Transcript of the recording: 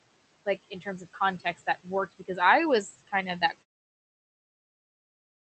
like in terms of context that worked because I was kind of that girl that was inappropriate when I was a kid.